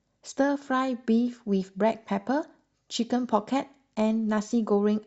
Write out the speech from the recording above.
Stir Fry Beef with Black Pepper Chicken Pocket and Nasi Goreng